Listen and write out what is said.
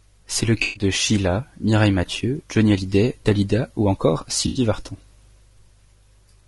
C'est le cas de Sheila, Mireille Mathieu, Johnny Hallyday, Dalida ou encore Sylvie Vartan.